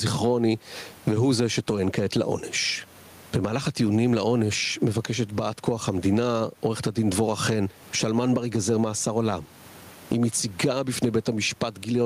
זיכרוני, והוא זה שטוען כעת לעונש. במהלך הטיעונים לעונש מבקשת בעת כוח המדינה, עורכת הדין דבורה חן, שלמן בר ייגזר מאסר עולם. היא מציגה בפני בית המשפט גיליון